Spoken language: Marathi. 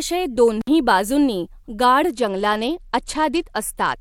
दोन्ही बाजुंनी गाढ जंगलाने आच्छादित असतात.